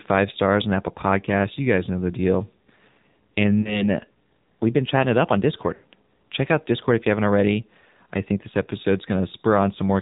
five stars on Apple Podcasts. You guys know the deal. And then we've been chatting it up on Discord. Check out Discord if you haven't already. I think this episode's going to spur on some more